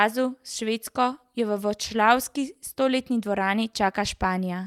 porazu s Švedsko jo v vroclavski stoletni dvorani čaka Španija.